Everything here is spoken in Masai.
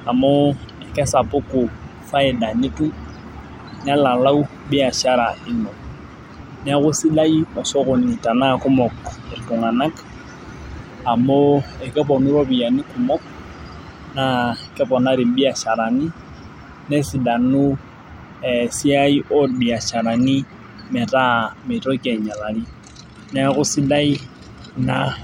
kesapuku faida nitum nelalau biashara ino neaku sidai osokoni tanaa kumok ltunganak amu keponu ropiyani kumok na keponari mbiasharani nesidanu esiai orbiasharani metaa mitoki ainyalari neaku sidai ena.